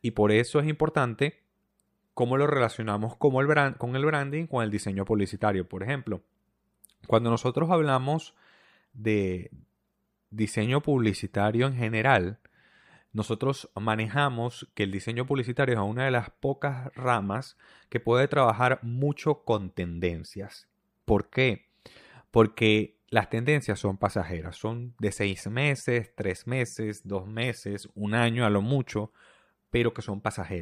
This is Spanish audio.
y por eso es importante cómo lo relacionamos con el, con el branding, con el diseño publicitario. Por ejemplo, cuando nosotros hablamos de diseño publicitario en general, nosotros manejamos que el diseño publicitario es una de las pocas ramas que puede trabajar mucho con tendencias. ¿Por qué? Porque las tendencias son pasajeras, son de seis meses, tres meses, dos meses, un año a lo mucho, pero que son pasajeras.